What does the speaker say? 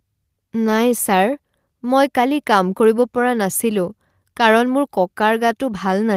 নাই ছাৰ, মই কালি কাম কৰিব পৰা নাছিলো কাৰণ মোৰ ককাৰ গাটো ভাল